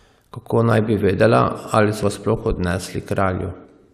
Kako naj bi vedela, ali so ga sploh odnesli kralju?